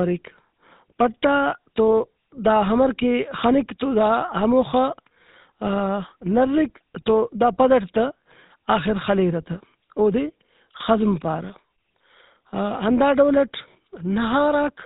مریک پٹ آ تو دا ہمر کہ خنک تو دا ہموخہ نرک تو دا پدٹ تہ آخر خلیرہ تہ اودے خزم پارہ ہندا ڈولٹ نہاراک